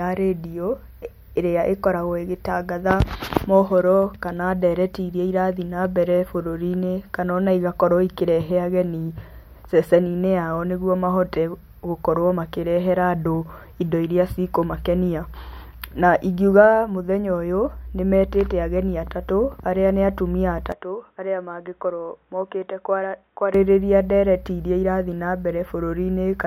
ya redio ĩrĩa ĩkoragwo ĩgĩtangatha mohoro kana ndereti iria irathiĩ na mbere bũrũri-inĩ kana igakorwo ikĩrehe ageni ceceni-inĩ yao nĩguo mahote gũkorwo makĩrehera andũ indo iria cikũmakenia. Na ingiuga mũthenya ũyũ, nĩmetĩte ageni atatũ arĩa nĩ atumia atatũ, arĩa mangĩkorwo mokĩte kũarĩrĩria ndereti iria irathiĩ na mbere bũrũri-inĩ